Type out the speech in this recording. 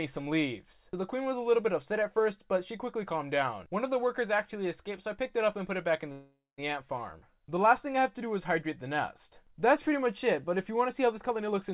some leaves. So the Queen was a little bit upset at first, but she quickly calmed down. One of the workers actually escaped, so I picked it up and put it back in the ant farm. The last thing I have to do is hydrate the nest. That's pretty much it, but if you want to see how this colony looks in